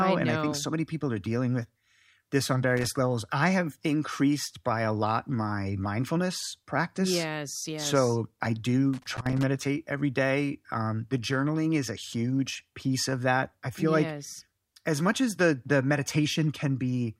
I and I think so many people are dealing with this on various levels. I have increased by a lot my mindfulness practice. Yes, yes. So I do try and meditate every day. Um, the journaling is a huge piece of that. I feel yes. like as much as the the meditation can be